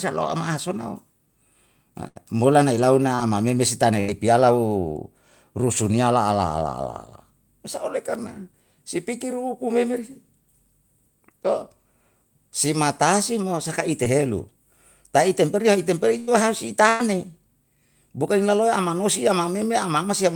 risa lo'om am sonno. Bulan na ilau na amameme si tanai lipiya lau rusuniya la' la' la' la'. Me sa oleh karna si pikir upu me meri si matasi mo saka itehelu, ta'i temperu yo itemperu jua harus itane, bukan inaloa, amanosi, ama meme, ama ama si